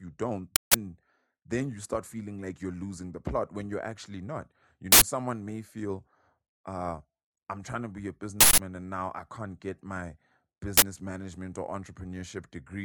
you don't, then then you start feeling like you're losing the plot when you're actually not. You know, someone may feel, uh, I'm trying to be a businessman and now I can't get my business management or entrepreneurship degree.